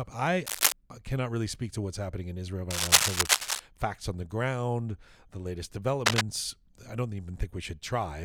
I, cannot really speak to what's happening in Israel right now in terms of facts on the ground, the latest developments, I don't even think we should try,